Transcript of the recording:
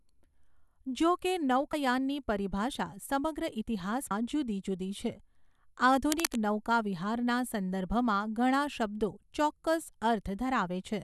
જોકે નૌકાયાનની પરિભાષા સમગ્ર ઇતિહાસમાં જુદી જુદી છે, આધુનિક નૌકાવિહારના સંદર્ભમાં ઘણા શબ્દો ચોક્કસ અર્થ ધરાવે છે.